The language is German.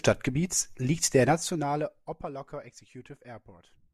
Stadtgebiets liegt der nationale Opa-locka Executive Airport.